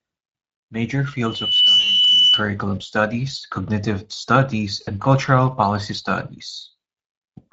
Major fields of study include curriculum studies, cognitive studies and cultural and policy studies.